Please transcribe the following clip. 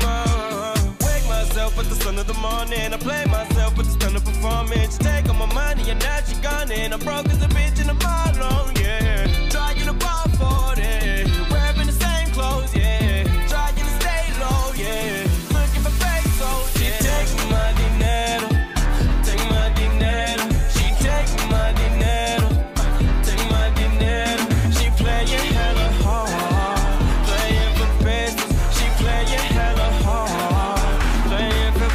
on. Wake myself with the sun of the morning. I play myself.